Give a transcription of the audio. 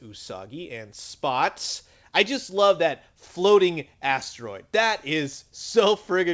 Usagi and Spots. I just love that floating asteroid. That is so friggin'